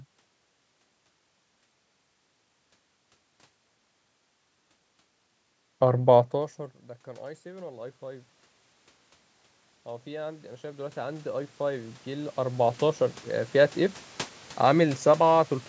14 ده كان اي 7 ولا اي 5 هو في عندي انا شايف دلوقتي عندي اي 5 جيل 14 آه، فئة اف عامل 7300